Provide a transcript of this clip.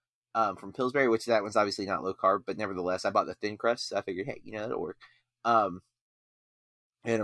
um, from Pillsbury, which that one's obviously not low carb, but nevertheless, I bought the thin crust. So I figured, hey, you know, that'll work. Um, and a